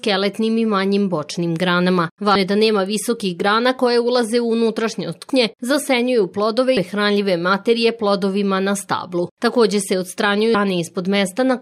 skeletnim i manjim bočnim granama. Važno je da nema visokih grana koje ulaze unutrašnjosti, unutrašnjost krošnje zasenjuju plodove hranljive materije plodovima na stablu. Takođe se odstranjuju grane ispod mesta na